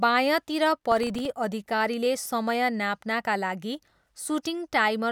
बायाँतिर परिधि अधिकारीले समय नाप्नाका लागि सुटिङ टाइमर